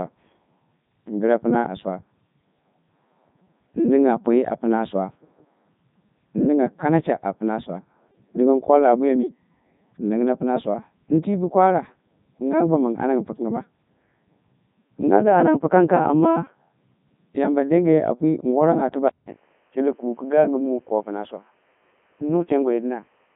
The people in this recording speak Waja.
ngira swa ninga pwii a pina swa nninga kanacha a piinna swa dinigin ko labwii yami nningna piina swa ntibu kwara nangubu min annadi pukangu ma nange annadi pukangu am yamba denge apu nwoorange tumbag ne chelle kuku gagu mu kopuna swa nnuteng gwidina